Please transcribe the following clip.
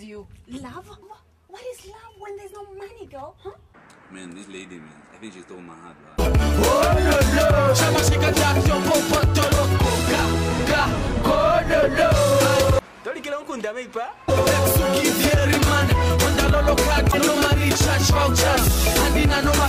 you. Love? What is love when there's no money, girl? Huh? Man, this lady, man, I think she stole my heart, bro. ndaveipa